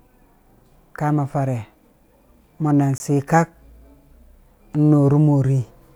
kamən fare monan sikak n'no rə morii.